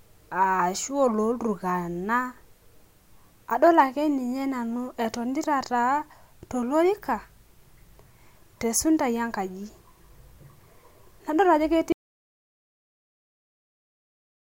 ashu ololturakana adolta etonta tolorika tesuntai enkaji nadol ajo ketii